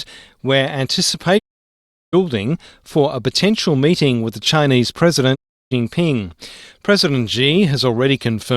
where anticipation building for a potential meeting with the Chinese President Jinping. President Xi has already confirmed